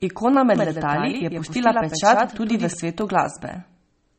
Ikona med letali je pustila pečat tudi v svetu glasbe.